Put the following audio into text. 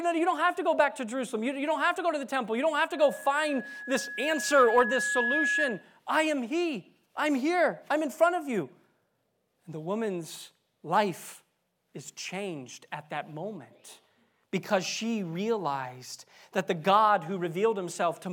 don't, have to go back to Jerusalem. You, you don't have to go to the temple. You don't have to go find this answer or this solution. I am He. I'm here. I'm in front of you. And the woman's life is changed at that moment because she realized that the God who revealed himself to